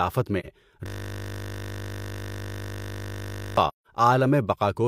خلافت میں کوفہ عالَمِ بقا کو